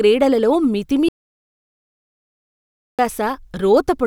క్రీడలలో మితిమీరిన దురాశ రోత